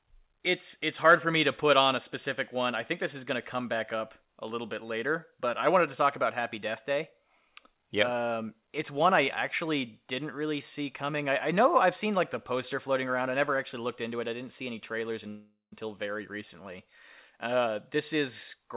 It's it's hard for me to put on a specific one. I think this is going to come back up a little bit later, but I wanted to talk about Happy Death Day. Yeah. Um, it's one I actually didn't really see coming. I, I, know I've seen like the poster floating around. I never actually looked into it. I didn't see any trailers until very recently. Uh, this is